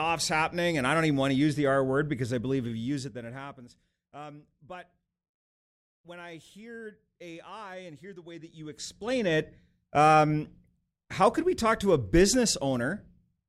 layoffs happening, and I don't even want to use the R word because I believe if you use it, then it happens. Um, but when I hear AI and hear the way that you explain it, um, how could we talk to a business owner